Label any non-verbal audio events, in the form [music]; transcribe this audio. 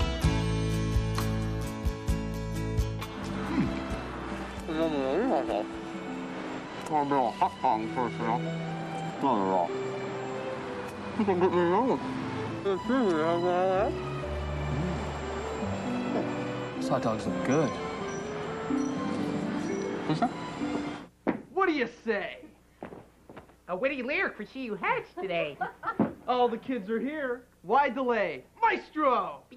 i am be a hot dog person. Not at all. You can get me alone. These hot dogs look good. What's that? What do you say? A witty lyric for she who today. [laughs] All the kids are here. Why delay? Maestro!